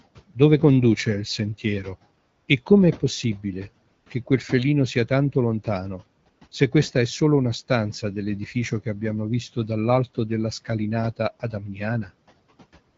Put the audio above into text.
Dove conduce il sentiero? E come è possibile che quel felino sia tanto lontano se questa è solo una stanza dell'edificio che abbiamo visto dall'alto della scalinata ad Amniana?